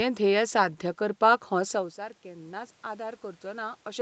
ध्येय साध्य करपाक हो संवसार केन्नाच आदार करचोना अशें